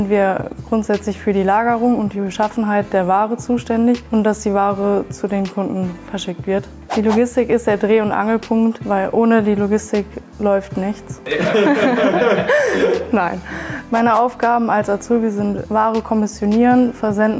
wir grundsätzlich für die Lagerung und die Beschaffenheit der Ware zuständig und dass die Ware zu den Kunden verschickt wird. Die Logistik ist der Dreh- und Angelpunkt, weil ohne die Logistik läuft nichts. Nein. Meine Aufgaben als Azubi sind Ware kommissionieren, versenden